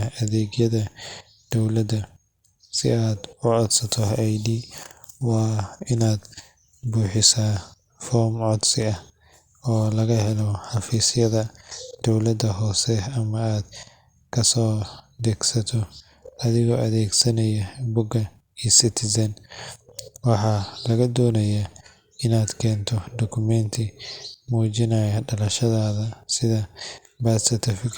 adeegyada dowladda. Si aad u codsato ID, waa inaad buuxisaa foom codsi ah oo laga helo xafiisyada dowladda hoose ama aad ka soo degsato adigoo adeegsanaya bogga eCitizen. Waxaa lagaa doonayaa inaad keento dukumenti muujinaya dhalashadaada sida birth certificate